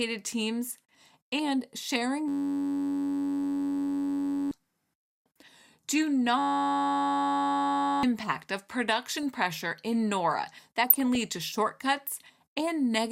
teams, and sharing Do not impact of production pressure in NORA that can lead to shortcuts and